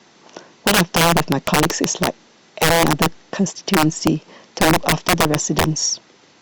what I've done with my colleagues is like any other constituency to look after the residents